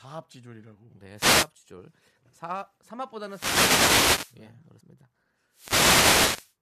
사합지졸이라고. 네, 사합지졸. 사합보다는 사합이 나요 그래도. 예, 네. 예, 그렇습니다. 자 갑니다.